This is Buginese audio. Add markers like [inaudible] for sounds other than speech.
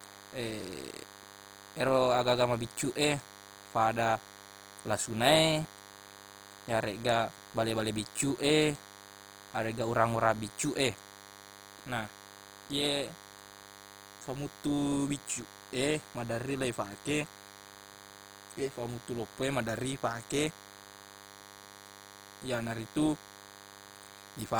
[hesitation] ero agaga mabiccuq e fada lasuna e yaregga bale-bale biccuq e aregga urang-urang biccuq e na ye famuttu biccuq e maderri leifake ye famuttu loppo e maderri ifake yanaritu